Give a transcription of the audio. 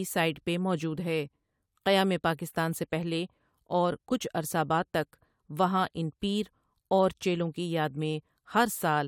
side پہ موجود ہے قیام پاکستان سے پہلے اور کچھ عرصہ بعد تک وہاں ان پیر اور چیلوں کی یاد میں ہر سال